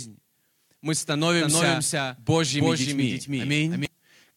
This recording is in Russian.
мы становимся Божьими детьми. Аминь.